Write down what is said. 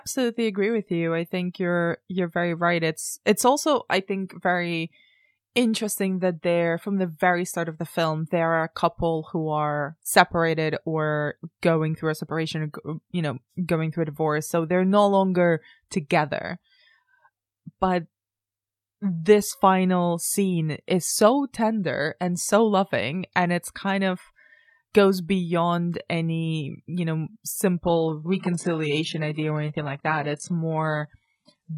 absolutely agree with you. I think you're you're very right. It's it's also I think very interesting that they're from the very start of the film there are a couple who are separated or going through a separation you know going through a divorce so they're no longer together but this final scene is so tender and so loving and it's kind of goes beyond any you know simple reconciliation idea or anything like that it's more